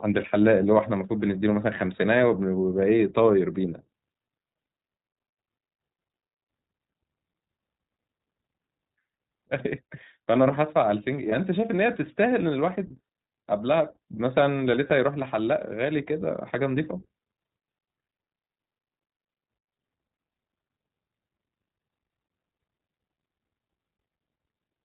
عند الحلاق اللي هو احنا المفروض بنديله مثلا خمسينية وبن- ويبقى ايه طاير بينا فانا اروح ادفع 2000 جنيه يعني انت شايف ان هي تستاهل ان الواحد قبلها مثلا ليلتها يروح لحلاق غالي كده حاجة نظيفة